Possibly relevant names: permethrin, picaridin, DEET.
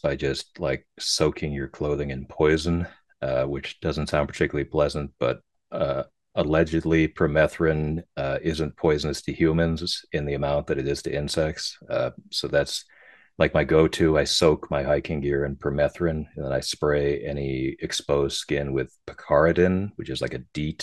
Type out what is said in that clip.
by just like soaking your clothing in poison, uh, which doesn't sound particularly pleasant, but uh, allegedly permethrin uh, isn't poisonous to humans in the amount that it is to insects. Uh, so that's like my go-to. I soak my hiking gear in permethrin, and then I spray any exposed skin with picaridin, which is like a DEET